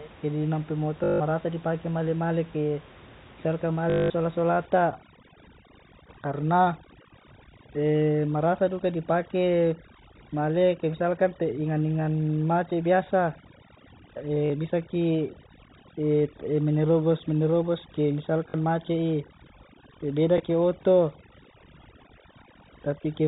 den ampui motor marasa dipake male male kee misalkan male raka sola solata karna marasa duka di pake eke misalkan te enang enang macet biasa bisaki menerebos menrobos eke misalkan mace' ii. beda eke oto, tapi eke